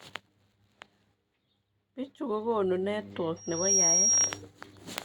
Biichu kokonu network nebo yaeet